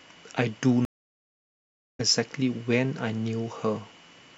I do exactly when I knew her